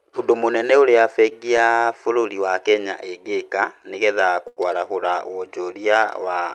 Ũndũ mũnene ũria bengi ya bũrũri wa Kenya ĩngĩĩka nĩgetha kũarahũra wonjoria wa